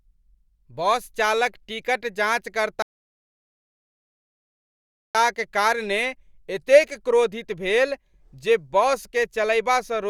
बस चालक टिकट जाँचकर्ताक कारणेँ एतेक क्रोधित भेल जे बसकेँ चलयबासँ